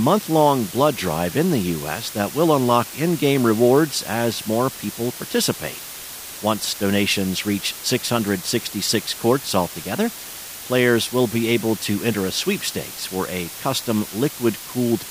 month long blood drive in the U.S. that will unlock in game rewards as more people participate. Once donations reach 666 quarts altogether, players will be able to enter a sweepstakes for a custom liquid cooled